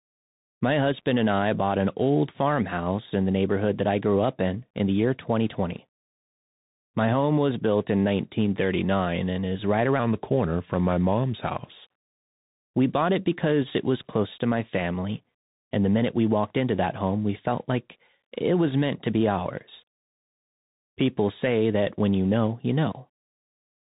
My husband and I bought an old farmhouse in the neighborhood that I grew up in in the year 2020. My home was built in 1939 and is right around the corner from my mom's house. We bought it because it was close to my family, and the minute we walked into that home, we felt like it was meant to be ours. People say that when you know, you know.